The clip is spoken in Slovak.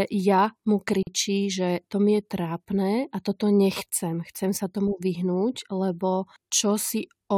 ja mu kričí, že to mi je trápne a toto nechcem. Chcem sa tomu vyhnúť, lebo čo si o